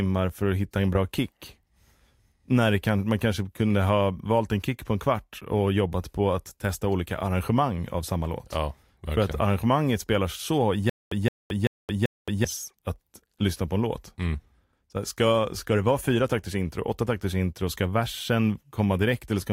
timmar för att hitta en bra kick. När kan, man kanske kunde ha valt en kick på en kvart och jobbat på att testa olika arrangemang av samma låt. Ja, för att arrangemanget spelar så jävla känns att lyssna på en låt. Mm. Så ska, ska det vara fyra takters intro, åtta takters intro? Ska versen komma direkt eller ska